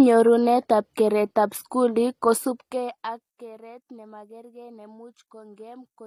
nyorunetab keretab skuli kosubke ak keret nemakerke nemuch kongem